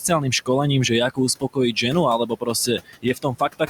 špeciálnym školením, že ako uspokojiť ženu, alebo proste je v tom fakt taký dobrý,